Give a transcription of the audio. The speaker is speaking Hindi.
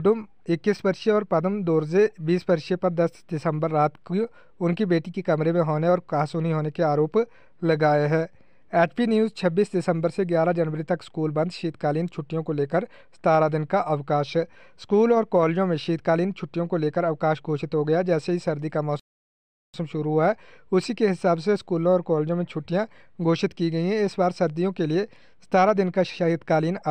छुलडुम इक्कीस वर्षीय और पदम दोर्जे बीस वर्षीय पर 10 दिसंबर रात को उनकी बेटी के कमरे में होने और कहासुनी होने के आरोप लगाए हैं एचपी न्यूज़ 26 दिसंबर से 11 जनवरी तक स्कूल बंद शीतकालीन छुट्टियों को लेकर सतारह दिन का अवकाश स्कूल और कॉलेजों में शीतकालीन छुट्टियों को लेकर अवकाश घोषित हो गया जैसे ही सर्दी का मौसम शुरू हुआ है उसी के हिसाब से स्कूलों और कॉलेजों में छुट्टियां घोषित की गई हैं इस बार सर्दियों के लिए सतारह दिन का शीतकालीन